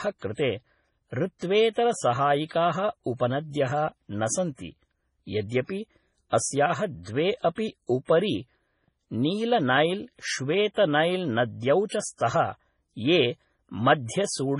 कृते ऋत्वेतरसहायिकाः उपनद्यः न सन्ति, यद्यपि अस्याः द्वे अपि उपरि नीलनैल् श्वेतनैल् नद्यौ च स्तः, ये मध्यसूडान्